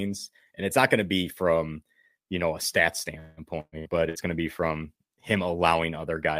And it's not going to be from, you know, a stat standpoint, but it's going to be from him allowing other guys